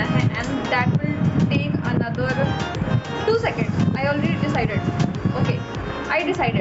है and that will take another two second I already decided okay I